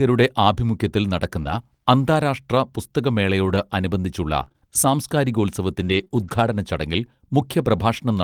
ആഭിമുഖ്യത്തിൽ നടക്കുന്ന അന്താരാഷ്ട്ര പുസ്തകമേളയോട് അനുബന്ധിച്ചുളള സാംസ്കാരികോൽസവത്തിന്റെ ഉദ്ഘാടനച്ചടങ്ങിൽ മുഖ്യ പ്രഭാഷണം